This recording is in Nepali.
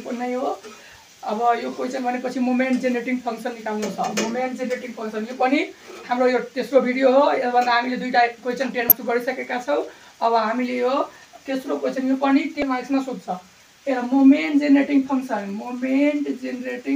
पनि नै हो अब यो क्वेसन भनेपछि मोमेन्ट जेनेरेटिङ फङ्सन निकाल्नु छ मोमेन्ट जेनेरेटिङ फङ्सन यो पनि हाम्रो यो तेस्रो भिडियो हो यसभन्दा हामीले दुईवटा क्वेसन टेन मार्क्स गरिसकेका छौँ अब हामीले यो तेस्रो क्वेसन यो पनि टेन मार्क्समा सोध्छ a moment generating function moment generating